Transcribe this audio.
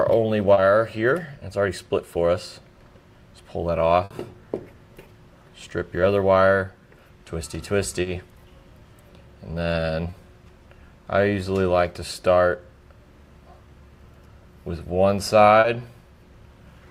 only wire here. It's already split for us. Let's pull that off. Strip your other wire, twisty, twisty. And then I usually like to start with one side,